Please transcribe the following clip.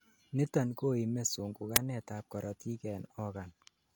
niton koime sunguganet ab korotik en organ